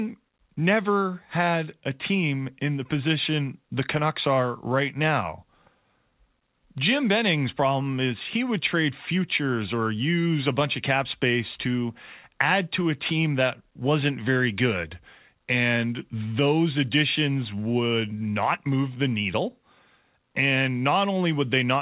never had a team in the position the Canucks are right now. Jim Benning's problem is he would trade futures or use a bunch of cap space to add to a team that wasn't very good. And those additions would not move the needle. And not only would they not